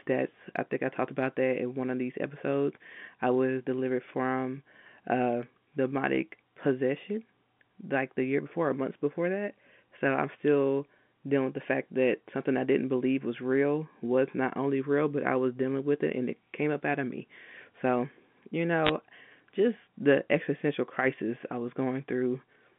that's, I think I talked about that in one of these episodes. I was delivered from uh, demonic possession like the year before or months before that. So I'm still dealing with the fact that something I didn't believe was real was not only real, but I was dealing with it and it came up out of me. So, you know, just the existential crisis I was going through